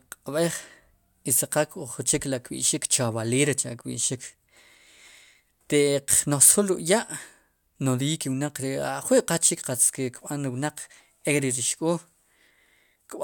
q'aab'ej i si qla k'o jun chik ri kb'i'xik chab'alera cha' kb'i'xik te'qnojsjul ruk' ya' nodiiy ke wnaq ri ajwi'qachik qatz ki'kb'an ri wnaq ek' re ri xk'oo